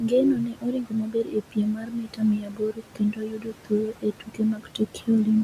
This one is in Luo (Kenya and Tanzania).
Ng'eno ne oringo maber ee piem mar mita mia aboro kendo yudo thuolo e tuke mag Tokyo